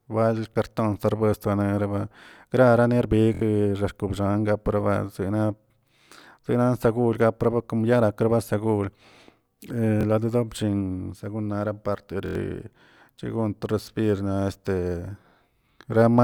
bal karton sarbas saneraba krarane nerbigꞌ xexaxk kambrangabigꞌ balzenaprə sena segrgap wakron yarakba segur he lada dopchin según nara partedi según trorecibirna este ranmando